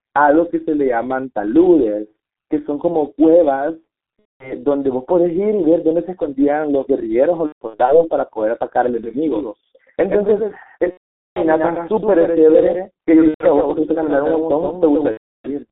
algo que se le llaman taludes, que son como cuevas donde vos podés ir y ver dónde se escondían los guerrilleros o los soldados para poder atacar al enemigo. Entonces, está caminata súper chévere que yo creo que a vos que te gusta caminar un montón, te gustaría ir.